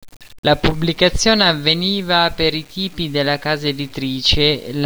La pubblicazione avveniva per i tipi della casa editrice La